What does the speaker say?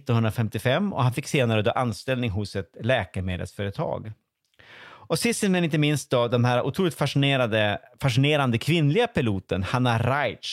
1955 och han fick senare då anställning hos ett läkemedelsföretag. Och sist men inte minst då, den här otroligt fascinerade, fascinerande kvinnliga piloten Hanna Reich.